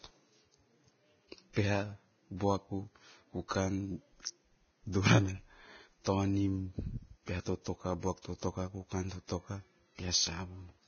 Peha, buaku, kukan, taonim, peha- totoka, buak- totoka, kukan- totoka, peha- savun.